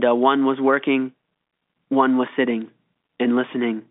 uh, one was working, one was sitting and listening